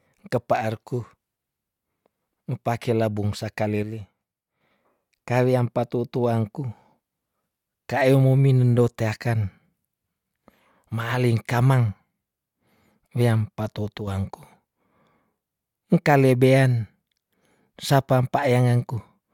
kepaerku mpake labung sakalili ka wiam patoutuangku kaeo mominenndoteaken maling kamang wiam patou tuangku, ngkalebean sapa mpayangangku